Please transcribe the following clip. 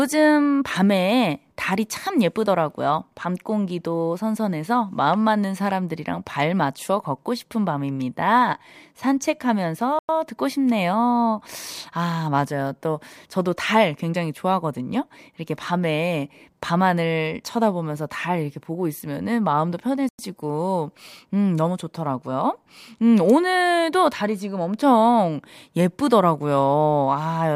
요즘 밤에 달이 참 예쁘더라고요. 밤 공기도 선선해서 마음 맞는 사람들이랑 발 맞추어 걷고 싶은 밤입니다. 산책하면서 듣고 싶네요. 아, 맞아요. 또 저도 달 굉장히 좋아하거든요. 이렇게 밤에 밤하늘 쳐다보면서 달 이렇게 보고 있으면은 마음도 편해지고 음, 너무 좋더라고요. 음, 오늘도 달이 지금 엄청 예쁘더라고요. 아,